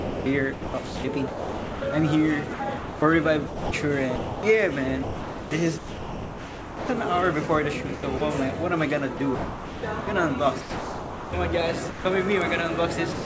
today here in Raksa Philippines, so uh, I'm here for Revibe Culture, and yeah man, this is the it's an hour before the shoot, so what am I, what am I gonna do? Huh? I'm gonna unbox Come oh on guys, come with me, we're gonna unbox this